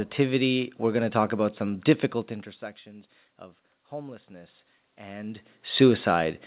positivity, we're going to talk about some difficult intersections of homelessness and suicide